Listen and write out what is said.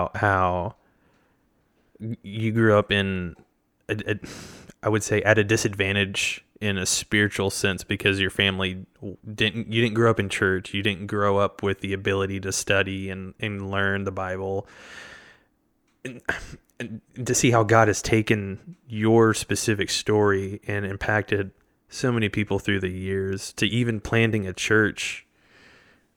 how you grew up in a, a, I would say at a disadvantage in a spiritual sense because your family didn't you didn't grow up in church you didn't grow up with the ability to study and, and learn the bible and, and to see how god has taken your specific story and impacted so many people through the years to even planting a church